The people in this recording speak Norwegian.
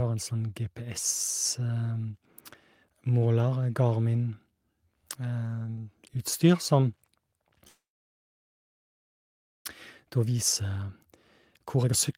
har en sånn GPSmåler, Garminutstyr som da viser hvor jeg har sykla,